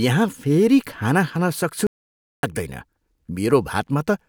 यहाँ फेरि खाना खान सक्छु लाग्दैन, मेरो भातमा त